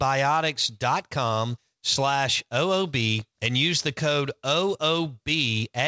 zbiotics.com slash OOB and use the code OOB at